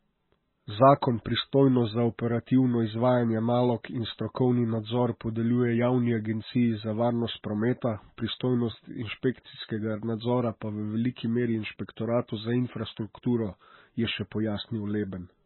Zakon pristojnost za operativno izvajanje nalog in strokovni nadzor podeljuje javni agenciji za varnost prometa, pristojnost inšpekcijskega nadzora pa v veliki meri inšpektoratu za infrastrukturo, je še pojasnil Leben.